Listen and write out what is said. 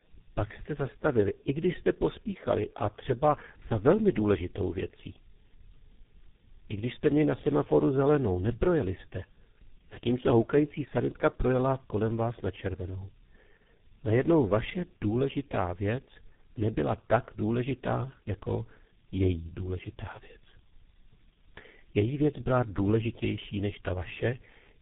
pak jste zastavili, i když jste pospíchali a třeba za velmi důležitou věcí. I když jste měli na semaforu zelenou, neprojeli jste, zatímco houkající sanitka projela kolem vás na červenou. Najednou vaše důležitá věc nebyla tak důležitá jako její důležitá věc. Její věc byla důležitější než ta vaše,